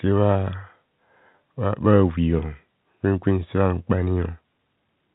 nseba bha wi, kwenkwen nsebha mkpani